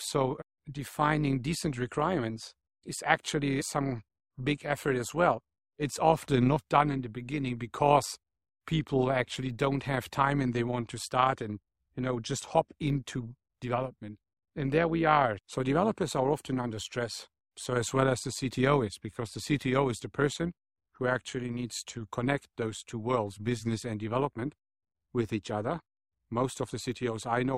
So defining decent requirements is actually some big effort as well. It's often not done in the beginning because people actually don't have time and they want to start and you know just hop into development. And there we are. So developers are often under stress. So as well as the CTO is, because the CTO is the person who actually needs to connect those two worlds, business and development, with each other. Most of the CTOs I know